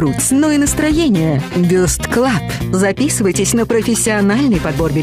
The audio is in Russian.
грудь, но и настроение. Бюст Клаб. Записывайтесь на профессиональный подбор